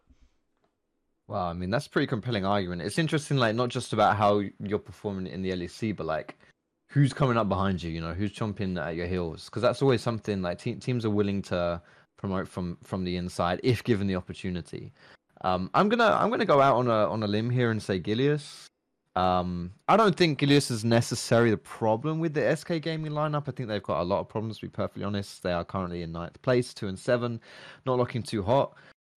Well, I mean that's pretty compelling argument. It's interesting, like not just about how you're performing in the LEC, but like who's coming up behind you. You know, who's chomping at your heels because that's always something like te- teams are willing to promote from from the inside if given the opportunity. Um, I'm gonna I'm gonna go out on a on a limb here and say Gilius. Um, I don't think Gilius is necessarily the problem with the SK Gaming lineup. I think they've got a lot of problems. To be perfectly honest, they are currently in ninth place, two and seven, not looking too hot.